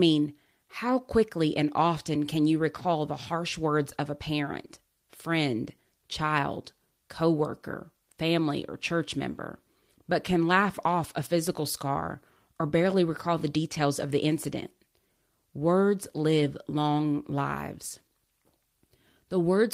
mean, how quickly and often can you recall the harsh words of a parent, friend, child, coworker, family, or church member, but can laugh off a physical scar or barely recall the details of the incident? Words live long lives. The words